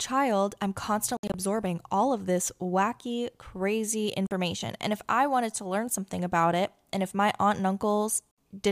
child, I'm constantly absorbing all of this wacky, crazy information. And if I wanted to learn something about it, and if my aunt and uncles